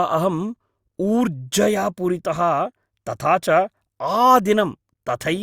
अहम् ऊर्जया पूरितः तथा च आदिनं तथैव